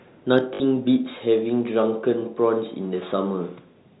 Nothing Beats having Drunken Prawns in The Summer